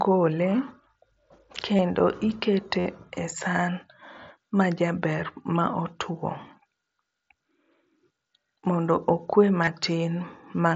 gole kendo ikete e san majaber ma otwo mondo okwe matin